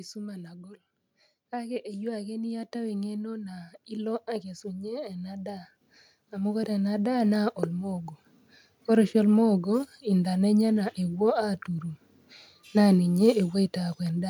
enkisuma nagol kake eyieu ake niatau eng'eno naa ilo akesunyie ena daa amu kore ena daa naa olmuogo kore oshi ormuogo intana enyenak epuo aturu naa ninye epuo aitaaku endaa